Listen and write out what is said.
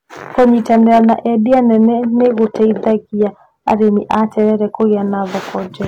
Kũnyitanĩra na endia nene nĩ gũteithagia arĩmi a terere kũgĩa na thoko njega.